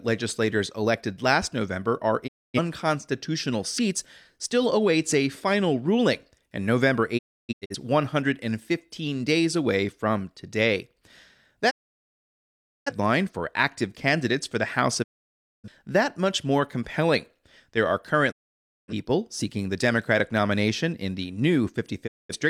legislators elected last November are unconstitutional seats still awaits a final ruling, and November 8th is 115 days away from today. That deadline for active candidates for the House of that much more compelling. There are currently people seeking the Democratic nomination in the new 55th District,